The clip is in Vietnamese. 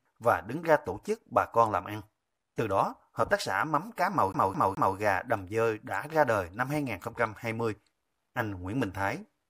và đứng ra tổ chức bà con làm ăn. Từ đó, hợp tác xã mắm cá màu gà đầm dơi đã ra đời năm 2020. Anh Nguyễn Minh Thái